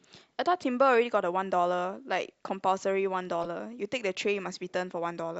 I thought Timbre already have the one dollar like compulsory one dollar you take the tray you must return for one dollar